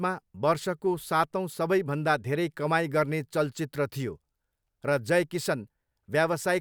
वर्षको सातौँ सबैभन्दा धेरै कमाइ गर्ने चलचित्र थियो, र जय किसन व्यावसायिक